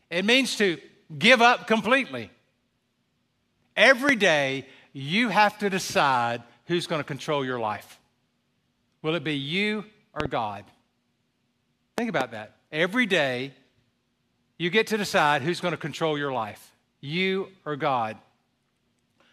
It means to give up completely. Every day, you have to decide who's going to control your life. Will it be you or God? Think about that. Every day, you get to decide who's going to control your life you or God.